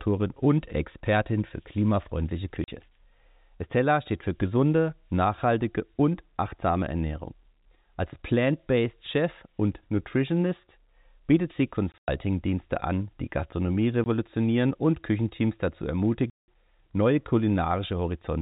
und Expertin für klimafreundliche Küche. Estella steht für gesunde, nachhaltige und achtsame Ernährung. Als Plant-Based Chef und Nutritionist bietet sie Consulting-Dienste an, die Gastronomie revolutionieren und Küchenteams dazu ermutigen, neue kulinarische Horizonte